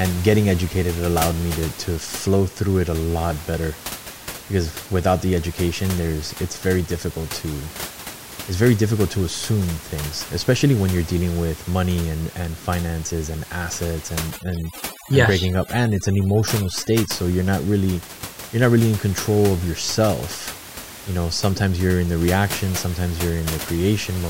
and getting educated it allowed me to to flow through it a lot better, because without the education, there's it's very difficult to it's very difficult to assume things, especially when you're dealing with money and, and finances and assets and, and yes. breaking up and it's an emotional state so you're not really you're not really in control of yourself you know sometimes you're in the reaction sometimes you're in the creation mode